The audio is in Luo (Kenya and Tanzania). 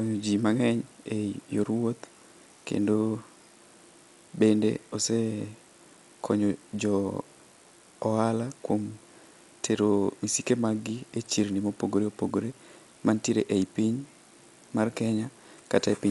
jii mang'eny e yor wuoth kendo bende osekonyo jo ohala kuom tero misike mag gi e chirni mopogore opogore mantiere eiyi piny mar kenya kata e